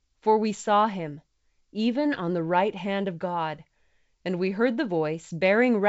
For we saw him, even on the right hand of God, and we heard the voice bearing